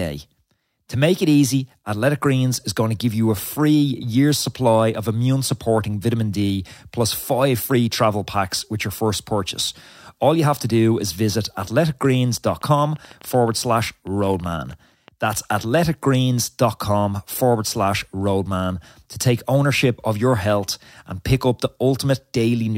day. To make it easy, Athletic Greens is going to give you a free year's supply of immune supporting vitamin D plus five free travel packs with your first purchase. All you have to do is visit athleticgreens.com forward slash roadman. That's athleticgreens.com forward slash roadman to take ownership of your health and pick up the ultimate daily